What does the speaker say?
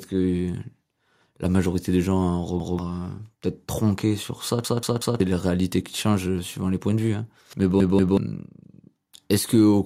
que la majorité des gens ont un regard euh, peut-être tronqué sur ça, tu vois. C'est les réalités qui changent euh, suivant les points de vue. Hein. Mais bon, euh, est-ce que au